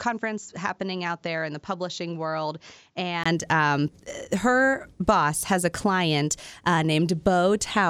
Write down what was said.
conference happening out there in the publishing world. And um, her boss has a client uh, named Beau